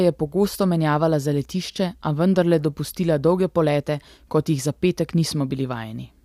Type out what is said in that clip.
je pogosto menjavala zaletišče, a vendarle dopustila dolge polete, kot jih za petek nismo bili vajeni.